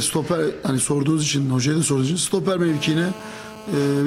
stoper hani sorduğunuz için hocaya da sorduğunuz için stoper mevkiine e,